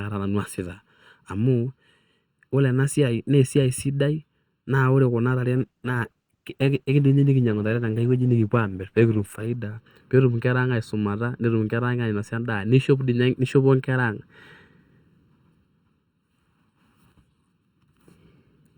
nanu aasita. Amuu ore enasiai amuu e esiai sidai naa ore tenakata kuna tare ekindim dii jikinyiangu ntare tenkae wueji nikipuo aamir pee kitum foida peetum inkera ang aisumata netum ainosa endaa neishop dii ninye nkera ang.